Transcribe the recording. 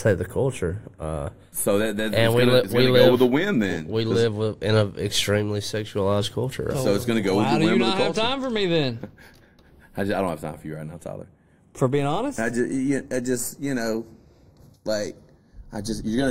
say the culture. Uh, so that that's and we, gonna, we live, with the wind. Then we live with, in an extremely sexualized culture. Right? So it's going to go. Why with the do you not have time for me then? I, just, I don't have time for you right now, Tyler. For being honest, I just I just you know, like I just you're gonna